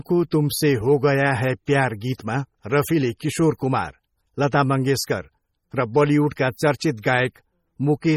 हमको तुमसे हो गया है प्यार गीतमा रफीले किशोर कुमार, लता मङ्गेसकर र बलिउडका चर्चित गायक